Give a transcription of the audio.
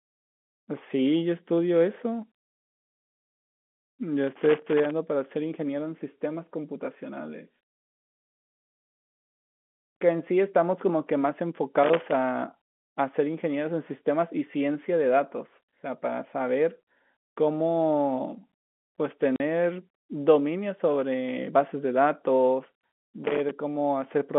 Pues Sí, yo estudio eso. Yo estoy estudiando para ser ingeniero en sistemas computacionales. que en sí estamos como que más enfocados a, a ser ingenieros en sistemas y ciencia de datos, o sea, para saber cómo, pues, tener dominio sobre bases de datos, ver cómo hacer